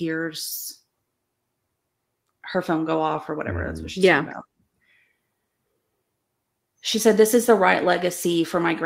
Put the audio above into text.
hears her phone go off or whatever. That's what mm. she's yeah. about. She said, This is the right legacy for my